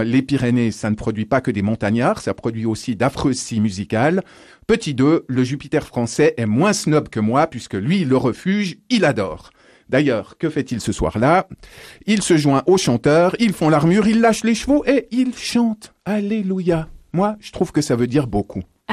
les Pyrénées, ça ne produit pas que des montagnards, ça produit aussi d'affreuses scies musicales. Petit 2, le Jupiter français est moins snob que moi puisque lui, le refuge, il adore. D'ailleurs, que fait-il ce soir-là Il se joint aux chanteurs, ils font l'armure, ils lâchent les chevaux et ils chantent. Alléluia. Moi, je trouve que ça veut dire beaucoup.